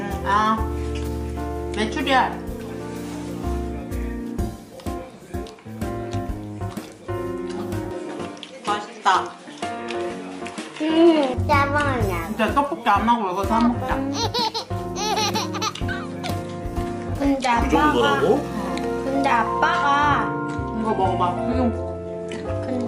맛있다. 음, 짜먹이야 진짜 떡볶이 안 하고 이거 사 먹자. 근데 이 아빠가 정도라고? 근데 아빠가 이거 먹어봐. 이 음. 근데